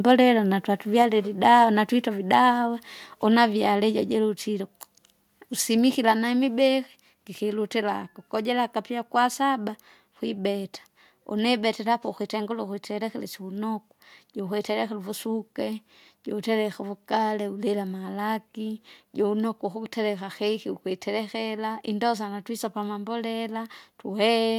natuvyalile idawa natwite uvidawa, une avyale ijo jilutile uku- usimikila naimibehi, ndikilutira, kukojera kapya kwasaba, kwibeta, une ibetera kukitengure ukwitere isikunuku, jukwiterekera uvusuke, jutereka uvugari ulila amalaki, joune ukuhutereka heki ukwiterekera indosa natwisa pamambolela tuhenga